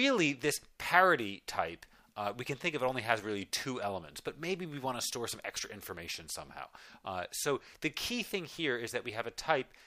really, this parity type uh, we can think of it only has really two elements, but maybe we want to store some extra information somehow. Uh, so the key thing here is that we have a type